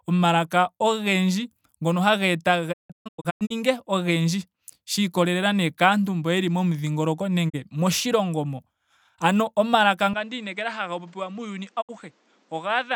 omalaka ogendji ngono haga eta natango ga ninge ogendji shiikolelela nee kaantu mbo yeli momudhingoloko nenge moshilongo mo. Ano omalaka nga ndiinekela haga popiwa muuyuni auhe ogaadha